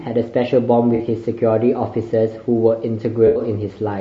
had a special bond with his Security Officers who were integral in his life